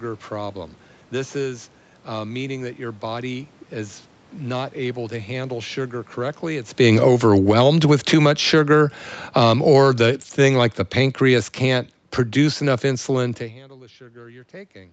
problem. This is uh, meaning that your body is not able to handle sugar correctly. It's being overwhelmed with too much sugar, um, or the thing like the pancreas can't produce enough insulin to handle the sugar you're taking.